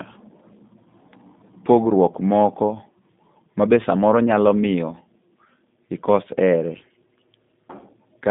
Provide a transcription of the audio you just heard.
pogruok moko mabe samoro nyalomiyo ikos here.